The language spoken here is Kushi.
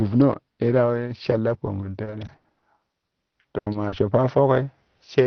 vuuno ye la war shar la pomun teere to maa shoppa foki sai